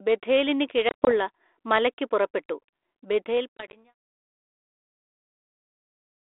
ബേഥേലിന്നു കിഴക്കുള്ള മലെക്കു പുറപ്പെട്ടു. ബേഥേൽ പടിഞ്ഞാറും ഹായി കിഴക്കുമായി കൂടാരം